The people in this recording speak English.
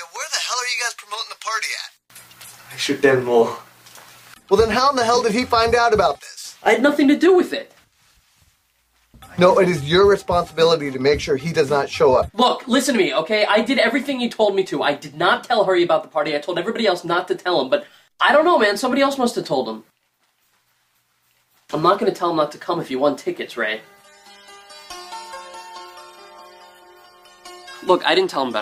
where the hell are you guys promoting the party at? I should tell more. Well, then how in the hell did he find out about this? I had nothing to do with it. No, it is your responsibility to make sure he does not show up. Look, listen to me, okay? I did everything you told me to. I did not tell Hari about the party. I told everybody else not to tell him, but I don't know, man. Somebody else must have told him. I'm not gonna tell him not to come if you won tickets, Ray. Look, I didn't tell him about